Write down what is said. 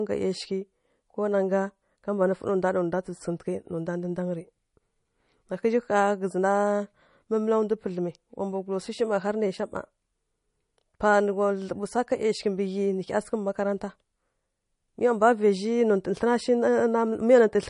ngga ˈyashighǝ, ko nanga ka mban fǝ nǝ ndwa ɗa nǝ ndwa tsǝtsǝghǝtǝghǝ nǝ ndwa ndǝndangǝ rǝ na ƙhǝ zhi kha ghǝzǝ na mǝla ndwi pǝdlǝmǝ wa mbwagula swu shi ƙha har nai sha mma pa nlu gha dlǝdlǝɓǝ wsa ˈyashighǝ mbǝ ghyi nǝ hya sǝghǝ mbǝ makaranta nai mbwa vǝla